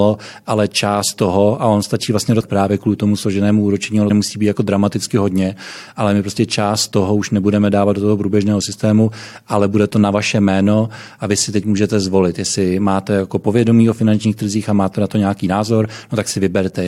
ale část toho a on stačí vlastně právě kvůli tomu složenému úročení, ono nemusí být jako dramaticky hodně, ale my prostě část toho už nebudeme dávat do toho průběžného systému ale bude to na vaše jméno a vy si teď můžete zvolit, jestli máte jako povědomí o finančních trzích a máte na to nějaký názor, no tak si vyberte,